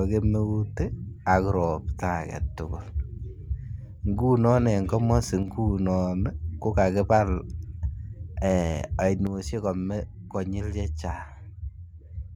kemeut ak ropta agetugul. Ngunon en komosii ngunon ko kakibal eeh oinoshek konyil chechang